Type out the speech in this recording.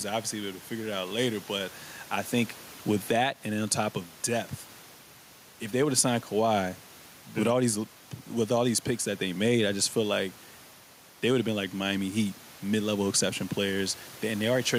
Obviously, they would have figured it out later, but I think with that and on top of depth, if they were to sign Kawhi with all these with all these picks that they made, I just feel like they would have been like Miami Heat mid-level exception players, and they already traded